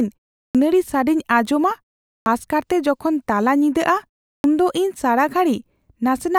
ᱤᱧ ᱟᱹᱱᱟᱹᱲᱤ ᱥᱟᱰᱮᱧ ᱟᱸᱡᱚᱢᱟ, ᱠᱷᱟᱥ ᱠᱟᱨᱛᱮ ᱡᱚᱠᱷᱚᱱ ᱛᱟᱞᱟᱧᱤᱫᱟᱜᱼᱟ ᱩᱱᱫᱚ ᱤᱧ ᱥᱟᱲᱟᱜᱷᱟᱹᱲᱤ ᱱᱟᱥᱮᱱᱟᱜ